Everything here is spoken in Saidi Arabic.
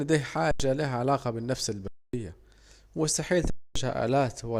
دي حاجة ليها علاجة بالنفس البشرية، مستحيل تنتجها آلات ولا